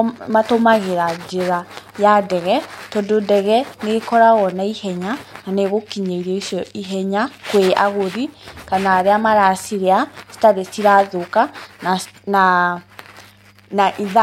matũmagĩra njĩra ya ndege, tondũ ndege nĩĩkoragwo na ihenya, na nĩĩgũkinyia irio icio ihenya kwĩ agũri, kana arĩa maracirĩa citarĩ cirathũka na ithaa